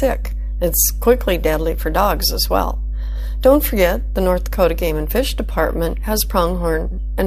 sick. It's quickly deadly for dogs as well. Don't forget, the North Dakota Game and Fish Department has pronghorn and